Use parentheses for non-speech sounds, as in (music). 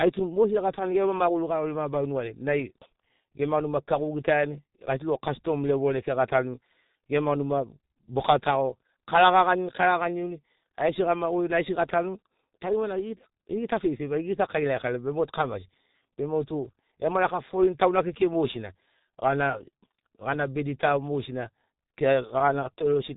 gai tu mogesina gatanuni gema maguri garori mabarari nugariai. Nai (noise) gema numa kika gugitaiani gai tu logo kastom levol nai kika gatanuni gema numa bokatago. Kara gaganini kara ganiuni aigesi gamagurini aigesi gatanuni tarimana gigita gigitafeifeimani gigita kaelage kaelagemani be motu kamasi be motu ema lakafoforini tauna kekei mogesina gana gana bedi ta o mogesina keagana torelosini